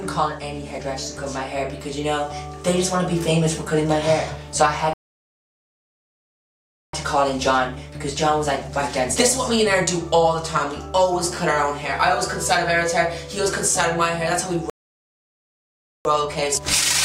call any hairdresser to cut my hair because, you know, they just want to be famous for cutting my hair. So I had to call in John because John was like right downstairs. This is what me and Aaron do all the time. We always cut our own hair. I always cut side of Aaron's hair. He always cuts side of my hair. That's how we roll, okay?